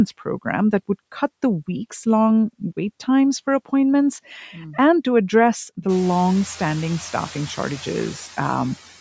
program that would cut the weeks-long wait times for appointments mm. and to address the long-standing staffing shortages um,